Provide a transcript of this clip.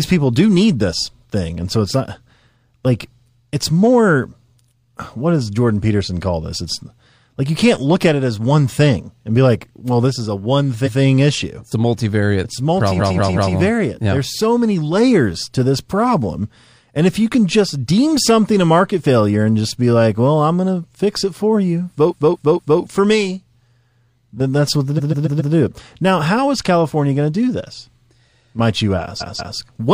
people do need this thing, and so it's not like it's more. What does Jordan Peterson call this? It's like you can't look at it as one thing and be like, well, this is a one thing issue. It's a multivariate. It's multivariate. Yeah. There's so many layers to this problem. And if you can just deem something a market failure and just be like, well, I'm going to fix it for you, vote for me, then that's what they do. Now, how is California going to do this? Might you ask?